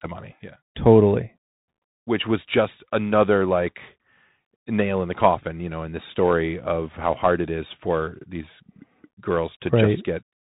the money. Yeah. Totally. Which was just another like nail in the coffin, you know, in this story of how hard it is for these girls to right. just get